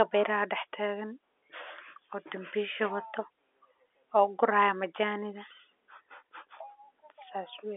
beeraha dex tagan oo danbisha wato oo guri hayo majaniga sas